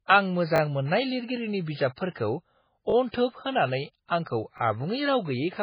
आं मोजां मोन्नाय लिरगिरिनि बिजाबफोरखौ अनथोब होनानै आंखौ आबुङै राव गैयै